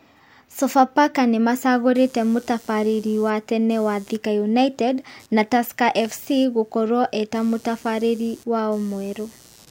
Sofapaka nĩmacagũrĩte mũtabarĩri wa tene wa Thika United na Tusker FC gũkorwo e ta mũtabarĩri wao mwerũ